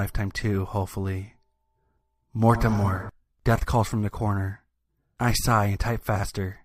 lifetime too, hopefully. Mortimer, death calls from the corner. I sigh and type faster.